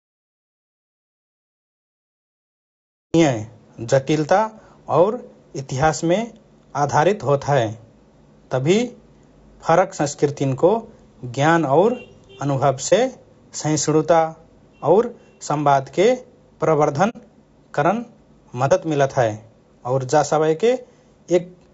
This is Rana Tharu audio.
अपनिए जटिलता और इतिहासमे आधारित होत हए । तभि फरक संस्कृतिन्को ज्ञान और अनुभवसे सहिष्णुता और संवादके प्रवद्र्धन करन मद्दत मिलत हए और जा सबएके एक